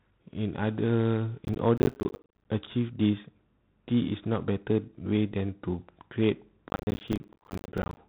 in other in order to achieve this these is no better way than to create partnerships on the ground